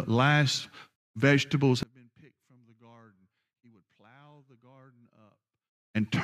last vegetables have been picked from the garden, he would plow the garden up and